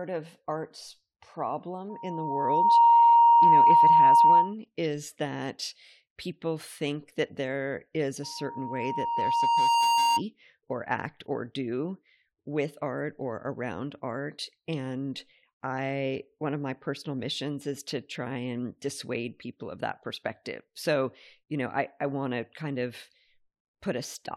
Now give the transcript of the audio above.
of art's problem in the world, you know, if it has one, is that people think that there is a certain way that they're supposed to be or act or do with art or around art. And I, one of my personal missions is to try and dissuade people of that perspective. So, you know, I, I want to kind of put a stop,